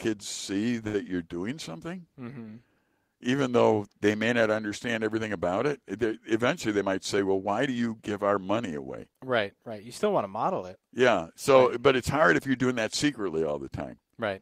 kids see that you're doing something. Mm-hmm even though they may not understand everything about it, eventually they might say, "Well, why do you give our money away?" Right, right. You still want to model it. Yeah. So, right. but it's hard if you're doing that secretly all the time. Right.